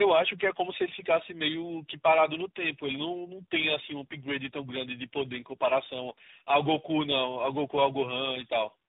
eu acho que é como se ele ficasse meio que parado no tempo. Ele não, não tem assim um upgrade tão grande de poder em comparação ao Goku, não, ao Goku, ao Gohan e tal.